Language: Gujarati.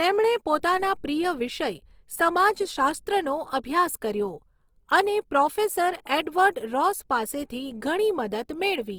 તેમણે પોતાના પ્રિય વિષય, સમાજશાસ્ત્રનો અભ્યાસ કર્યો અને પ્રોફેસર એડવર્ડ રોસ પાસેથી ઘણી મદદ મેળવી.